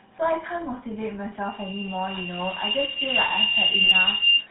so I can't motivate myself anymore you know I just feel like I've had enough